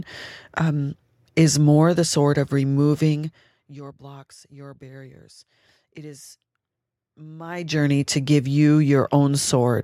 um, is more the sort of removing your blocks, your barriers. It is my journey to give you your own sword,